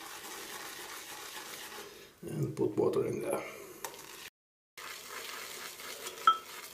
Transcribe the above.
and put water in there